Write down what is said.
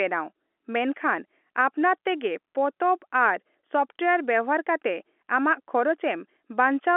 ᱵᱮᱱᱟᱣ, ᱢᱮᱱᱠᱷᱟᱱ ᱟᱯᱱᱟᱨ ᱛᱮᱜᱮ ᱯᱚᱛᱚᱵ ᱟᱨ ᱥᱚᱯᱷᱴᱳᱣᱟᱨ ᱵᱮᱣᱦᱟᱨ ᱠᱟᱛᱮ ᱟᱢᱟᱜ ᱠᱷᱚᱨᱚᱪ ᱮᱢ ᱵᱟᱧᱪᱟᱣ